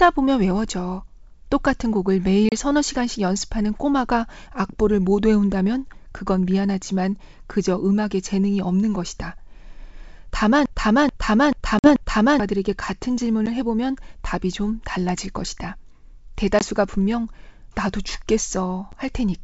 보면 외워져. 똑같은 곡을 매일 서너 시간씩 연습하는 꼬마가 악보를 못 외운다면 그건 미안하지만 그저 음악에 재능이 없는 것이다. 다만 음악가들에게 같은 질문을 해보면 답이 좀 달라질 것이다. 대다수가 분명 나도 죽겠어 할 테니까.